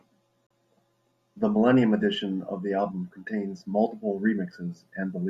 The millennium edition of the album contains multiple remixes and the